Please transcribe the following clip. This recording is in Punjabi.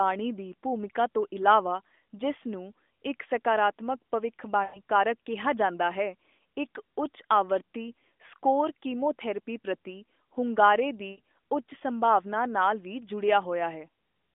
ਦੀ ਭੂਮਿਕਾ ਤੋਂ ਇਲਾਵਾ, ਜਿਸ ਨੂੰ ਇੱਕ ਸਕਾਰਾਤਮਕ ਭਵਿੱਖਬਾਣੀ ਕਾਰਕ ਕਿਹਾ ਜਾਂਦਾ ਹੈ, ਇੱਕ ਉੱਚ ਆਵਰਤੀ ਸਕੋਰ ਕੀਮੋਥੈਰੇਪੀ ਪ੍ਰਤੀ ਹੁੰਗਾਰੇ ਦੀ ਉੱਚ ਸੰਭਾਵਨਾ ਨਾਲ ਵੀ ਜੁੜਿਆ ਹੋਇਆ ਹੈ।